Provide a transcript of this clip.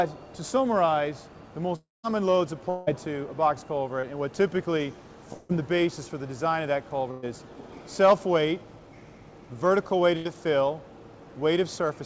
But to summarize, the most common loads applied to a box culvert and what typically form the basis for the design of that culvert is self-weight, vertical weight of the fill, weight of surfacing,